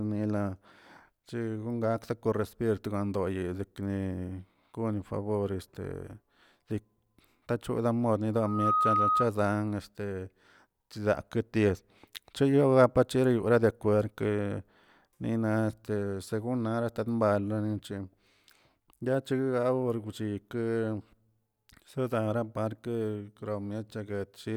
shinila che gonkadra gon recibirniat doyel dikni goni favor este acho damiet didamiet yala chazan este chzake dies cheyoga pach leydora deakwerd ke nina este gon nara stambalə yache argowal nikə sodara park de gromietcha gushi